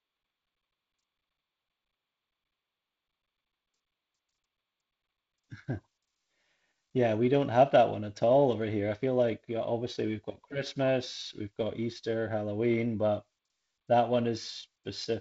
Yeah, we don't have that one at all over here. I feel like yeah, obviously we've got Christmas, we've got Easter, Halloween, but that one is